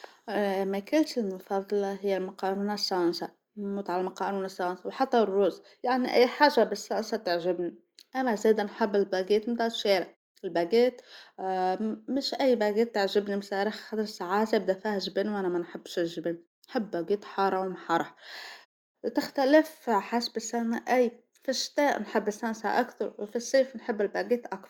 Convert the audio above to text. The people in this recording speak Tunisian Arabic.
اه ماكلتشى المفظلة هي مكارونة صلصة، نموت عالمكرونة صلصة وحتى الرز يعنى أى حاجة بالصلصة تعجبنى، أنا زايدة نحب الباجيات نتاع الشارع. الباجيات اه مش أى باجات تعجبنى صرا خضرا عساها زبدة فيها جبن وأنا ما نحبش الجبن نحب باجيت حارة وانا محارة تختلف اه حسب السنة أى في الشتاء نحب الصلصة أكثر وفي الصيف نحب الباجيات أكثر.